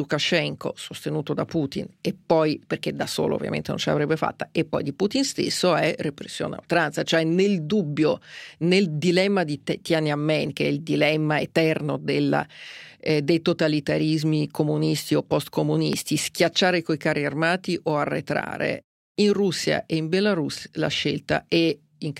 Lukashenko, sostenuto da Putin, e poi, perché da solo ovviamente non ce l'avrebbe fatta, e poi di Putin stesso è repressione a oltranza, cioè nel dubbio, nel dilemma di Tiananmen, che è il dilemma eterno della, eh, dei totalitarismi comunisti o postcomunisti, schiacciare coi carri armati o arretrare, in Russia e in Belarus la scelta è in